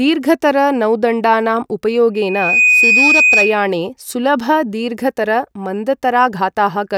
दीर्घतर नौदण्डानाम् उपयोगेन सुदूरप्रयाणे सुलभ दीर्घतर मन्दतराघाताः